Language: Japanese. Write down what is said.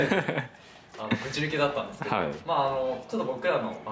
で あのぶち抜けだったんですけど、はい、まああのちょっと僕らのあ